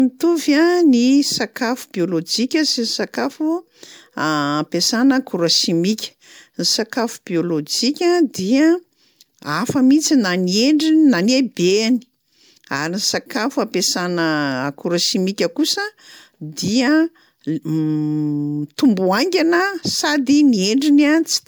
mitovy a ny sakafo biôlôjika sy ny sakafo ampiasana akora simika; ny sakafo biôlôjika dia hafa mihitsy na ny endriny na ny habeany, ary ny sakafo ampiasana akora simika kosa dia mitombo haingana sady ny endriny a tsy